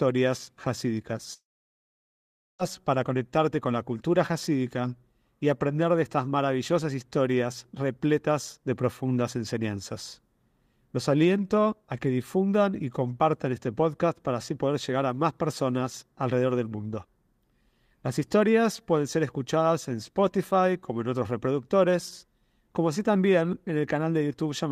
Historias Hasídicas, podcast para conectarte con la cultura hasídica y aprender de estas maravillosas historias repletas de profundas enseñanzas. Los aliento a que difundan y compartan este podcast para así poder llegar a más personas alrededor del mundo. Las historias pueden ser escuchadas en Spotify como en otros reproductores, como así también en el canal de YouTube